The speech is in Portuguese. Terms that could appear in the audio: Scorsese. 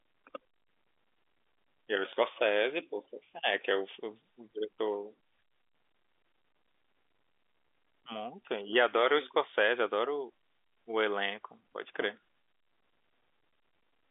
E é o Scorsese, pô, é, que é o, o- o diretor muito. E adoro o Scorsese, adoro o, o elenco, pode crer.